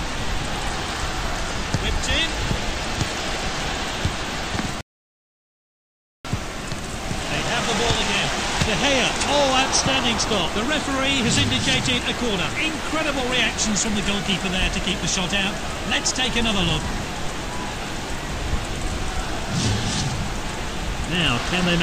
Whipped in. They have the ball again. De Gea. Oh, outstanding stop. The referee has indicated a corner. Incredible reactions from the goalkeeper there to keep the shot out. Let's take another look. Now, can they